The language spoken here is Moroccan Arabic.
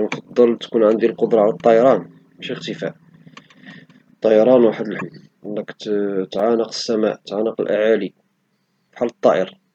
كنفضل تكون عندي القدرة على الطيران ماشي الإختفاء، الطيران هو واحد الحلم أنك تعانق السماء تعانق الأعالي بحال الطائر.